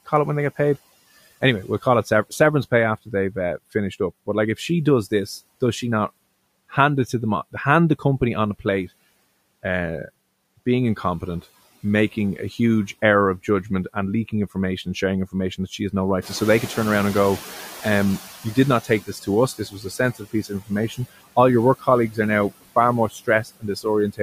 call it when they get paid? Anyway, we'll call it sever- severance pay after they've uh, finished up. But like, if she does this, does she not hand it to them? Hand the company on a plate, uh, being incompetent, making a huge error of judgment and leaking information and sharing information that she has no right to. So they could turn around and go, um, you did not take this to us. This was a sensitive piece of information. All your work colleagues are now far more stressed and disorientated